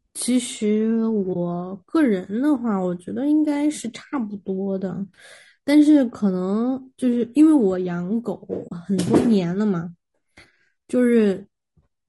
其实我个人的话，我觉得应该是差不多的，但是可能就是因为我养狗很多年了嘛。就是